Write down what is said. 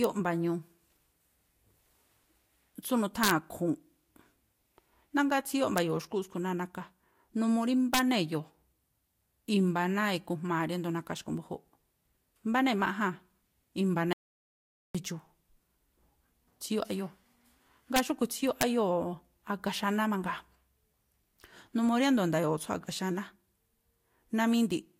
mba̱ñu̱u, tsú nutháa̱n khu̱unꞌ. Nájngáá tsíyóꞌ mba̱yo̱o̱ xkúꞌ skui̱ náa̱ naka. Numuu rí mbá náa̱ e̱yo̱o̱, i̱mba̱ náa̱ ikojmaa̱ ríndo̱o rí naka xkui̱ mbu̱júúꞌ. Mbá náa̱ imáꞌjáa̱n, i̱mba̱ náá edxu̱u̱. Tsíyóꞌ áyóo̱. Ngáa̱ xúꞌkhui̱ tsíyóꞌ áyóo̱ a̱ga xaná mangaa. Numuu riándo̱ nda̱yo̱o̱ tsú a̱ga xaná, namindi̱ꞌ,